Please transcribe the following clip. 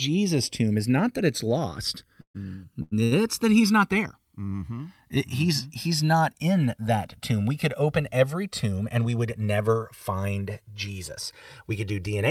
Jesus' tomb is not that it's lost; mm. it's that he's not there. Mm-hmm. It, he's mm-hmm. he's not in that tomb. We could open every tomb and we would never find Jesus. We could do DNA